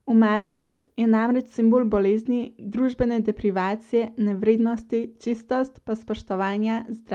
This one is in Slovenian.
Umazanost je namreč simbol bolezni, družbene deprivacije, nevrednosti, čistost pa spoštovanja,